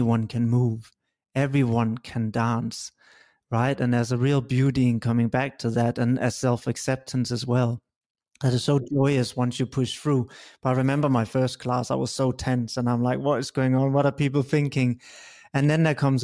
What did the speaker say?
anyone can move, everyone can dance, right? And there's a real beauty in coming back to that and as self acceptance as well. That is so joyous once you push through. But I remember my first class, I was so tense and I'm like, what is going on? What are people thinking? And then there comes